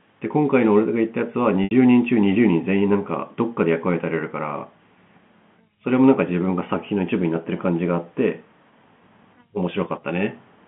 で、今回の俺が言ったやつは20人中20人全員なんかどっかで役割与えられるから、それもなんか自分が作品の一部になってる感じがあって、面白かったね。